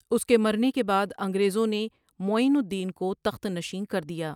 اس کے مرنے کے بعد انگریزوں نے معین الدین کو تخت نشین کر دیا ۔